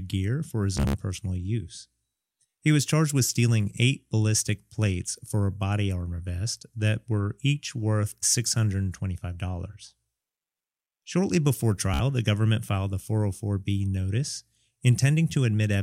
gear for his own personal use. He was charged with stealing eight ballistic plates for a body armor vest that were each worth $625. Shortly before trial, the government filed a 404B notice intending to admit